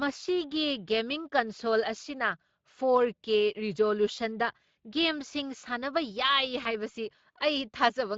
ꯃꯁꯤꯒꯤ gaming console ꯑꯁꯤꯅ four K ꯔꯤꯖꯣꯂꯨꯁꯟꯗ ꯒꯦꯝꯁꯤꯡ ꯁꯥꯟꯅꯕ ꯌꯥꯏ ꯍꯥꯏꯕꯁꯤ ꯑꯩ ꯊꯥꯖꯕ